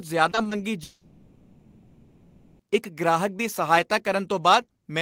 ਜ਼ਿਆਦਾ ਮੰਗੀ ਇੱਕ ਗ੍ਰਾਹਕ ਦੀ ਸਹਾਇਤਾ ਕਰਨ ਤੋਂ ਬਾਅਦ,